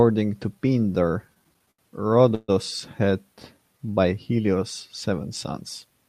According to Pindar, Rhodos had, by Helios, seven sons.